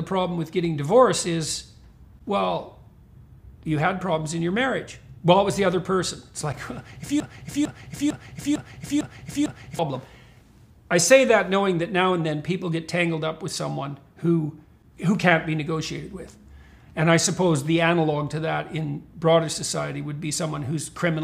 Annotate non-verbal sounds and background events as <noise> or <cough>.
problem with getting divorce is, well, you had problems in your marriage. Well, it was the other person. It's like, <laughs> if you problem. I say that knowing that now and then people get tangled up with someone who who can't be negotiated with. And I suppose the analog to that in broader society would be someone who's criminal